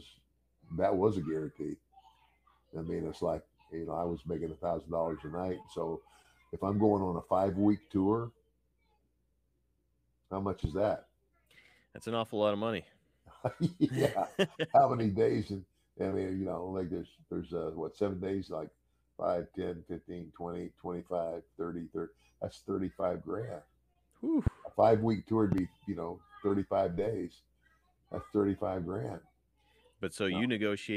that was a guarantee. I mean, it's like you know, I was making a thousand dollars a night, so if I'm going on a five week tour, how much is that? That's an awful lot of money. yeah, how many days? And I mean, you know, like there's there's uh, what seven days, like 5, 10, 15, 20, 25, 30, 30. That's 35 grand. Whew. A five week tour would be, you know, 35 days. That's 35 grand. But so no. you negotiated